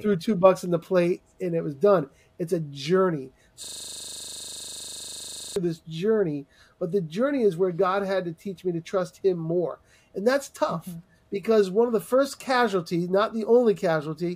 threw two bucks in the plate, and it was done. It's a journey. So through this journey, but the journey is where God had to teach me to trust Him more. And that's tough mm-hmm. because one of the first casualties, not the only casualty,